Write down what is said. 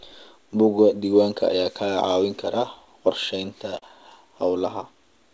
Buugga diiwaanka ayaa kaa caawin kara qorsheynta hawlaha.